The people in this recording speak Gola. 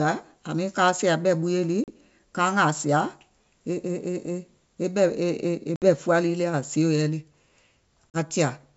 à mean kaa sìà ɓɛ̀ ɓuuyè lii, kaa ngàà sìà e e e e ɓɛ̀ fua lii àŋ sio yɛi le tìà,